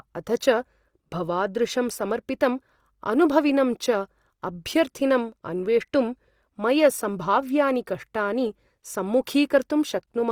अथ च भवादृशं समर्पितम् अनुभविनं च अभ्यर्थिनम् अन्वेष्टुं वयं सम्भाव्यानि कष्टानि सम्मुखीकर्तुं शक्नुमः